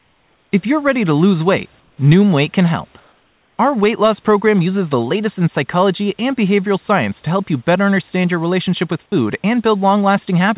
If you're ready to lose weight, Noom Weight can help. Our weight loss program uses the latest in psychology and behavioral science to help you better understand your relationship with food and build long lasting